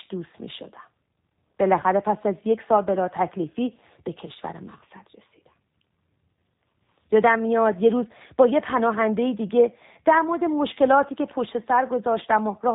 دوست میشدم بالاخره پس از یک سال بلا تکلیفی به کشور مقصد رسیدم یادم میاد یه روز با یه پناهنده دیگه در مورد مشکلاتی که پشت سر گذاشتم و راه